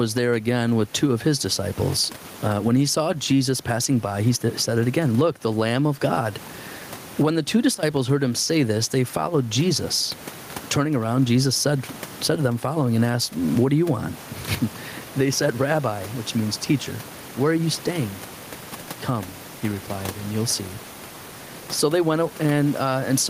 was there again with two of his disciples. Uh, when he saw Jesus passing by, he said it again Look, the Lamb of God. When the two disciples heard him say this, they followed Jesus. Turning around, Jesus said, said to them, following, and asked, What do you want? they said, Rabbi, which means teacher, where are you staying? Come, he replied, and you'll see. So they went and uh, and saw where